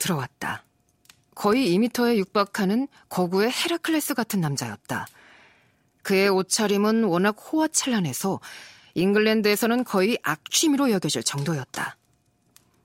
들어왔다. 거의 2미터에 육박하는 거구의 헤라클레스 같은 남자였다. 그의 옷차림은 워낙 호화찬란해서 잉글랜드에서는 거의 악취미로 여겨질 정도였다.